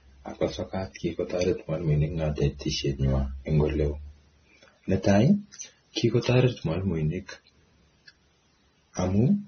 ago sokat kigotoret mwalimuinik en konetishenywan. Netai: kigotoret mwalimuinik amun